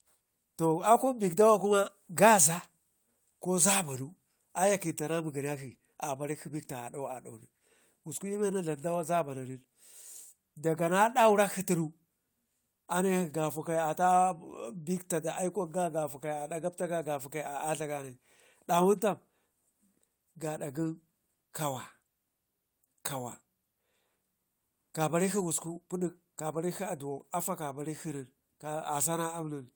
To akun bek dawa kuma gaza ko zabanu ayekənta na mugənakshi abarikshi bekta aɗo aɗo nen kusku i'men na dlam dawa zabanunen daga na daurakshi tunu ane nakshi gafa ka ya atak bekta da aikwak ga gafe ƙaya adak a gaptaga kafa kaya adak adlaganai nawun tam, gada gən kawa kawa kabarikshi kusku pidək kabarikshi aduwau afaa kabarikshi nen